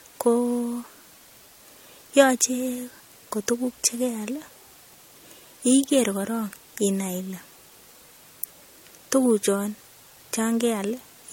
ko: yoche kotuguk che keal iger korong inai ile, tuguchon chan keal